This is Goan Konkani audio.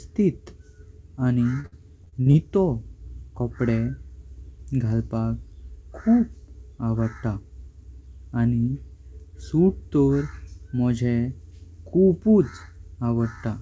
व्यवस्थीत आणी नितळ कपडे घालवाक खूप आवडता आणी सूट तर मंझे खूपच आवडता।